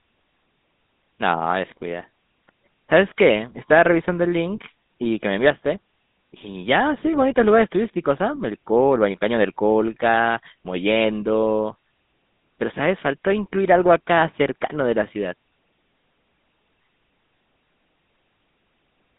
No, descuida. ¿Sabes qué? Estaba revisando el link y que me enviaste. Y ya, sí, bonitos lugares turísticos, ¿ah? El Col, baño Caño del Colca, Mollendo. Pero, ¿sabes? Faltó incluir algo acá cercano de la ciudad.